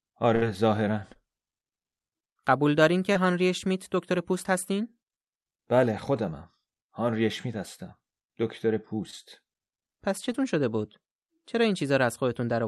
آره ظاهرا قبول دارین که هانری اشمیت دکتر پوست هستین بله خودمم هانری اشمیت هستم دکتر پوست پس چتون شده بود چرا این چیزا رو از خودتون